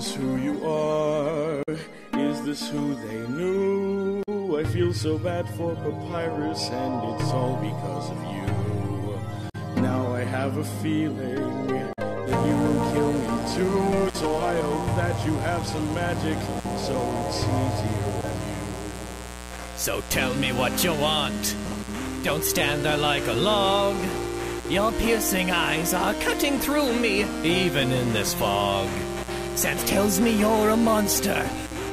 this who you are? Is this who they knew? I feel so bad for Papyrus, and it's all because of you. Now I have a feeling that you will kill me too, so I hope that you have some magic so it's easier on you. So tell me what you want. Don't stand there like a log. Your piercing eyes are cutting through me, even in this fog. Sense tells me you're a monster,